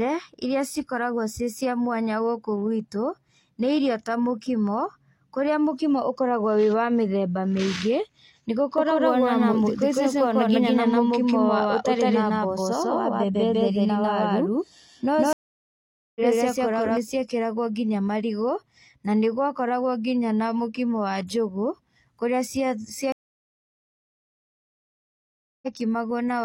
iria cikoragwo ciĩ cia mwanya gũkũ gwitũ, nĩ irio ta mũkimo kũrĩa mũkimo ũkoragwo wĩ wa mĩthemba mĩingi, nĩgũkoragwo na mũ thikũ ici nĩgũkoragwo nginya na mũkimo wa ũtarĩ na mboco wa mbembe theri na waru nocia ũndũire ciakora nĩciekĩragwo nginya marigũ nanĩgwakoragwo nginya na mũkimo wa njũgũ kũrĩa ciakimagwo na